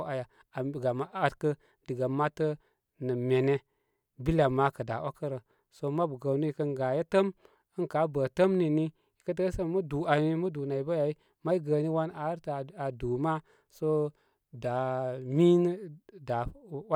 aya. Am gam wakə diga matə nə mene bile am má kə dá wákə rə. So mabu gəənu i kən gaye təəm, ən ká bə təəm nini kə təəsəm ən mə dú ami mə dú nay bay ai. May gəəni wan aa artə aa dú ma. So daa minə daa